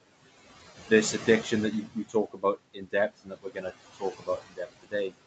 this addiction that you, you talk about in depth and that we're going to talk about in depth today.